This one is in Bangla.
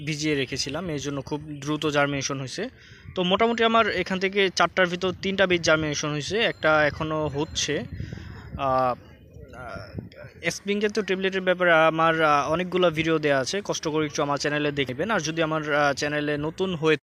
ভিজিয়ে রেখেছিলাম এই জন্য খুব দ্রুত জার্মিনেশন হয়েছে তো মোটামুটি আমার এখান থেকে চারটার ভিতর তিনটা বীজ জার্মিনেশন হয়েছে একটা এখনও হচ্ছে কিন্তু ট্যাবলেটের ব্যাপারে আমার অনেকগুলো ভিডিও দেওয়া আছে কষ্ট করে একটু আমার চ্যানেলে দেখবেন আর যদি আমার চ্যানেলে নতুন হয়ে